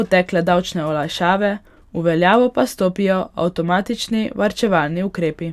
potekle davčne olajšave, v veljavo pa stopijo avtomatični varčevalni ukrepi.